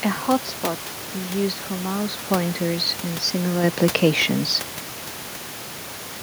A "hotspot" is used for mouse pointers and similar applications.